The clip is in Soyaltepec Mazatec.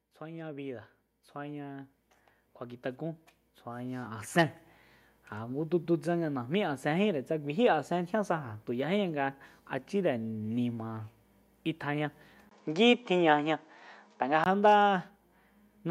tsjuaña bida tsjuaña kjuakitakun tsjuaña asen ja ngu tutu tsanga najmí asenjíre tsa kuijí asen tjiansa ja tuyajiña nga achira nima itjaña ngui tijñaña tanga janda